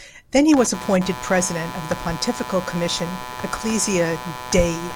Then he was appointed President of the Pontifical Commission "Ecclesia Dei".